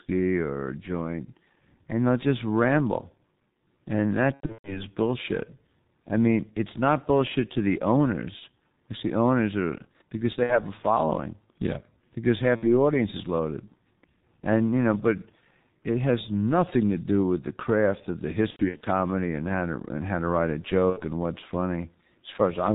whiskey or a joint and they'll just ramble. And that to me is bullshit. I mean, it's not bullshit to the owners because the owners are, because they have a following. Yeah. Because half the audience is loaded. And, you know, but it has nothing to do with the craft of the history of comedy and how to, and how to write a joke and what's funny, as far as I'm